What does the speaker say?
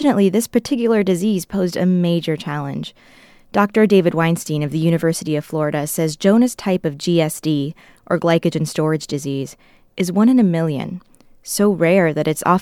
this particular disease posed a major challenge. Dr. David Weinstein of the University of Florida says Jonah's type of GSD, or glycogen storage disease, is one in a million, so rare that it's often